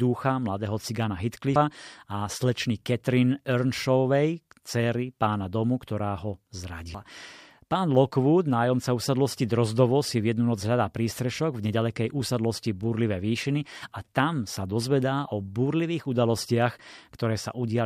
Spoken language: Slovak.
najdúcha mladého cigána Hitcliffa a slečny Catherine Earnshawovej, céry pána domu, ktorá ho zradila. Pán Lockwood, nájomca usadlosti Drozdovo, si v jednu noc hľadá prístrešok v nedalekej úsadlosti Burlivé výšiny a tam sa dozvedá o burlivých udalostiach, ktoré sa udiali